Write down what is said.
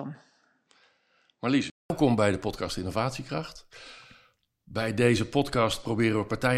Marlies, welkom bij de podcast Innovatiekracht. Bij deze podcast proberen we partijen